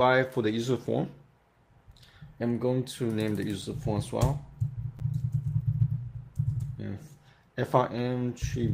UI for the user form I'm going to name the user form as well and FRM tree